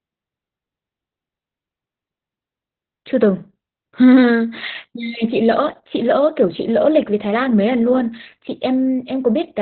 Chưa từng. Này, chị lỡ, chị lỡ kiểu chị lỡ lịch về Thái Lan mấy lần luôn. Chị em em có biết